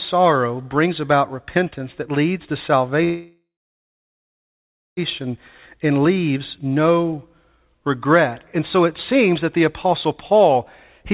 sorrow brings about repentance that leads to salvation and leaves no regret. And so it seems that the Apostle Paul,